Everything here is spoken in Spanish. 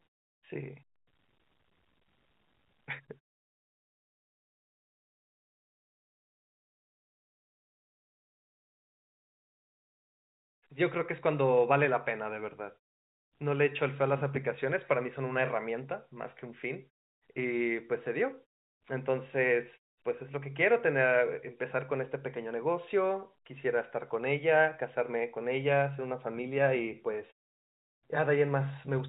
Sí, yo creo que es cuando vale la pena de verdad. No le echo el feo a las aplicaciones, para mí son una herramienta más que un fin, y pues se dio. Entonces, pues es lo que quiero, tener, empezar con este pequeño negocio, quisiera estar con ella, casarme con ella, hacer una familia y pues ya de ahí en más, me